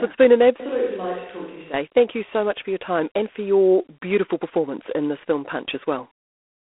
yeah. it's been an absolute delight to talk to you today. Thank you so much for your time and for your beautiful performance in this film Punch as well.